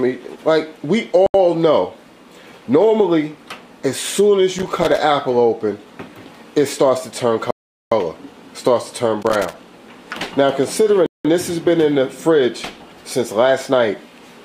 me. Like, we all know, normally, as soon as you cut an apple open, it starts to turn color, starts to turn brown. Now, considering this has been in the fridge since last night